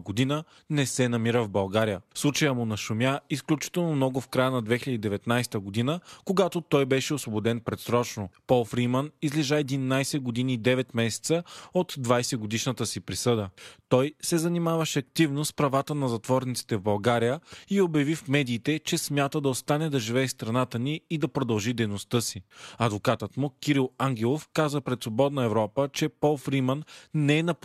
година, не се намира в България. Случая му нашумя е изключително много в края на 2019 година, когато той беше освободен предсрочно. Пол Фриман излежа 11 години и 9 месеца от 20 годишната си присъда. Той се занимаваше активно с правата на затворниците в България и обяви в медиите, че смята да остане да живее страната ни и да продължи дейността си. Адвокатът му Кирил Ангелов каза пред Свободна Европа, че Пол Фриман не е